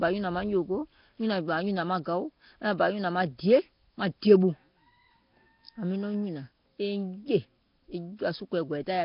bȧ nyùnȧŋ maŋ nyòògoò, nyùnɔ̀ɔŋ bȧ nyùnȧŋ maŋ gaù, nyùnɔ̀ɔŋ bȧ nyùnȧŋ maŋ die, maŋ dìè ɓù, aŋ miŋ nyùnȧŋ eiŋ jè, gɔ̀ɛ̀ɛ̀ taai è